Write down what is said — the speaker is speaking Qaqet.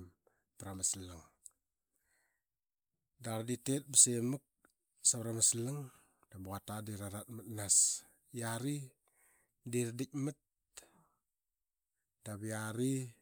prama slang. Da qarl dep tete ba semak savra dava yari